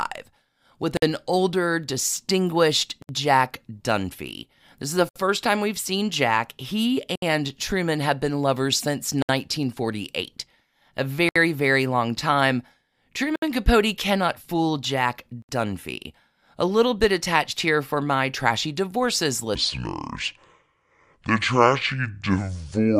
with an older, distinguished Jack Dunphy. This is the first time we've seen Jack. He and Truman have been lovers since 1948, a very, very long time. Truman Capote cannot fool Jack Dunphy. A little bit attached here for my trashy divorces listeners. The trashy divorce